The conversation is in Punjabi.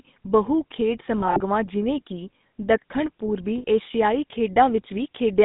ਬਹੁ ਖੇਡ ਸਮਾਗਮਾਂ ਜਿਵੇਂ ਕਿ ਦੱਖਣ ਪੂਰਬੀ ਏਸ਼ੀਆਈ ਖੇਡਾਂ ਵਿੱਚ ਵੀ ਖੇਡਿਆ